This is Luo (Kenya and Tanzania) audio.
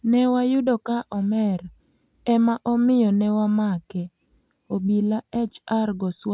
"ne wayudo ka omer, ema omiyo ne wamake," obila HR Goswami